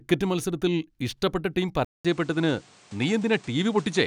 Cricket മത്സരത്തിൽ ഇഷ്ടപ്പെട്ട team പരാജയപ്പെട്ടതിന് നീയെന്തിനാ ടിവി പൊട്ടിച്ചേ?